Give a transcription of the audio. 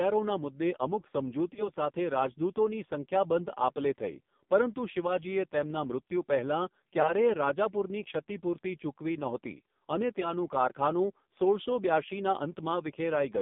હથિયારોના મુદ્દે અમુક સમજૂતીઓ સાથે રાજદૂતોની સંખ્યાબંધ આપ લે થઈ, પરંતુ શિવાજીએ તેમના મૃત્યુ પહેલાં ક્યારેય રાજાપુરની ક્ષતિપૂર્તિ ચૂકવી નહોતી, અને ત્યાંનું કારખાનું સોળસો બ્યાશીના અંતમાં વિખેરાઈ